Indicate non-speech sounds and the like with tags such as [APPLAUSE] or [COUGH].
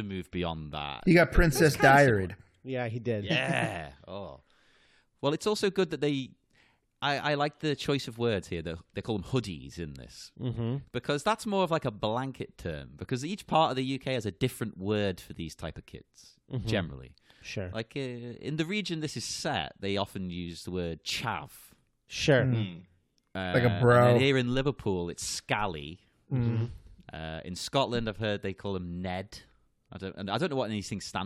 move beyond that. He got Princess Diaried. Yeah, he did. Yeah. [LAUGHS] oh. Well, it's also good that they I, I like the choice of words here. They, they call them hoodies in this mm-hmm. because that's more of like a blanket term. Because each part of the UK has a different word for these type of kids, mm-hmm. generally. Sure. Like uh, in the region this is set, they often use the word chav. Sure. Mm. Uh, like a bro. here in Liverpool, it's scally. Mm-hmm. Uh, in Scotland, I've heard they call them Ned. I don't, and I don't know what these things stand